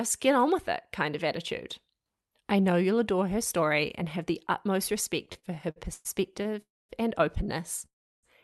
just get on with it kind of attitude. I know you'll adore her story and have the utmost respect for her perspective and openness,